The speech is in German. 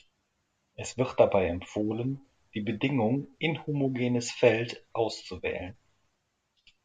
Es wird dabei empfohlen, die Bedingung inhomogenes Feld auszuwählen.